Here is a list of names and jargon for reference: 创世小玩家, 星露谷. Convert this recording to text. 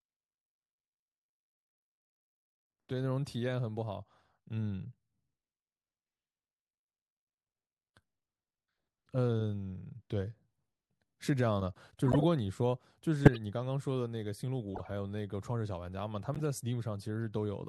对，那种体验很不好，嗯嗯，对，是这样的，就如果你说，就是你刚刚说的那个星露谷，还有那个创世小玩家嘛，他们在 Steam 上其实是都有